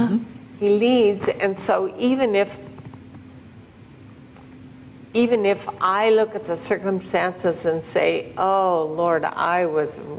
Mm-hmm. He leads, and so even if even if I look at the circumstances and say, "Oh Lord, I was